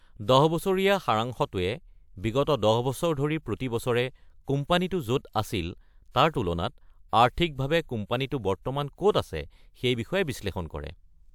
দহ বছৰীয়া সাৰাংশটোৱে, বিগত দহ বছৰ ধৰি প্ৰতি বছৰে কোম্পানীটো য’ত আছিল তাৰ তুলনাত আৰ্থিকভাৱে কোম্পানীটো বৰ্তমান ক’ত আছে, সেই বিষয়ে বিশ্লেষণ কৰে।